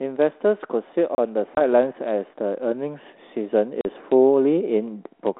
investors could sit on the sidelines as the earnings season is fully in